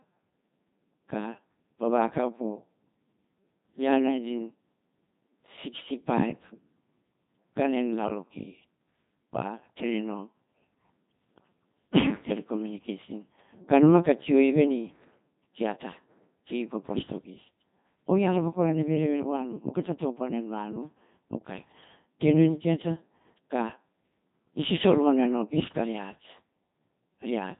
ka vakav po year nineteen sixty five, ka nai en laloki pa tren o telecommunication. Ka nama ka kui ei veni kieta, kiu ei pa post office. Oyia rova kora ar nene verevere voa nu, ene to kita topuana en vanu mukai. Tenu en kieta, ka isiso nu en opis ka reats, reats